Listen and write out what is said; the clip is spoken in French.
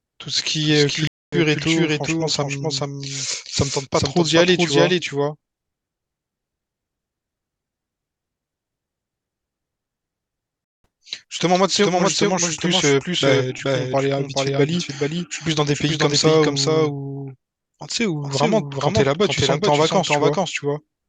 tout ce qui est euh, culture et tout, franchement, ça me, ça me tente pas trop d'y aller, tu vois. Justement, moi, tu sais, moi, justement, je suis plus, euh, bah, du coup, on parlait euh, vite fait de Bali, je suis plus dans des pays comme ça où, ah, tu sais, où vraiment, quand t'es là-bas, tu sens que t'es en vacances, tu vois.